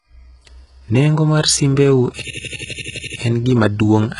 Nengo mar simbeu en gima duong'